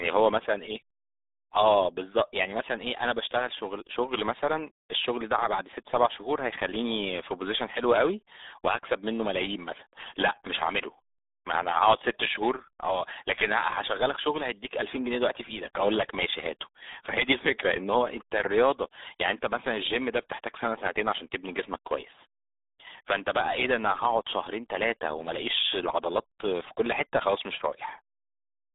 هو مثلا إيه، اه بالظبط يعني مثلا ايه انا بشتغل شغل شغل مثلا الشغل ده بعد ست سبع شهور هيخليني في بوزيشن حلو قوي وهكسب منه ملايين مثلا لا مش هعمله ما انا اقعد ست شهور اه لكن ه- هشغلك شغل هيديك 2000 جنيه دلوقتي في ايدك اقول لك ماشي هاته فهي دي الفكره ان هو انت الرياضه يعني انت مثلا الجيم ده بتحتاج سنه سنتين عشان تبني جسمك كويس فانت بقى ايه ده انا هقعد شهرين ثلاثه وما الاقيش العضلات في كل حته خلاص مش رايح